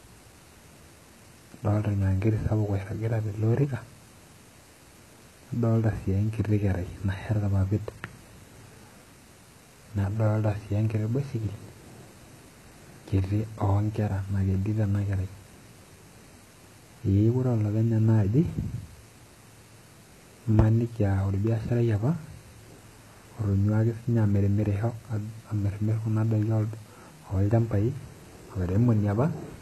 adolta oormiranketi sapuk oirragita tele orika nadolta sii enkiti kerai nasheta irpapit nadolta sii enkiti baisikil kiti onkera nakedito ena kerai eyieu oore olopeny ena aji imaniki aa orbiasharai apa otonyua ake sinye amirimirisho amirrimir kuna daiki olchambai olairemoni apa